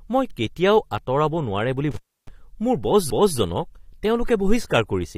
মই কেতিয়াও আঁতৰাব নোৱাৰে বুলি মোৰ বছজনক তেওঁলোকে বহিস্কাৰ কৰিছিল।